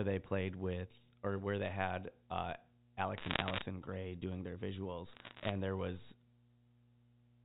they played with, or where they had uh, Alex and Allyson Grey doing their visuals, and there was